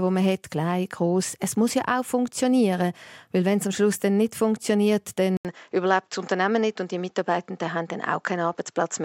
wo man hat, klein, groß. Es muss ja auch funktionieren. Weil wenn es am Schluss dann nicht funktioniert, dann überlebt das Unternehmen nicht und die Mitarbeitenden haben dann auch keinen Arbeitsplatz mehr.